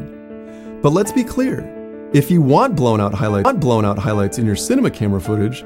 But let's be clear if you want blown out highlights in your cinema camera footage,